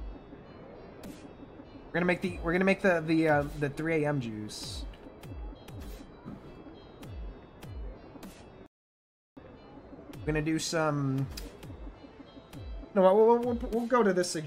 We're gonna make the we're gonna make the the uh, the 3 a.m. juice. We're gonna do some. No, we'll, we'll, we'll go to this